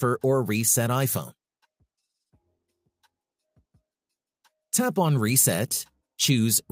or Reset iPhone. Tap on Reset, choose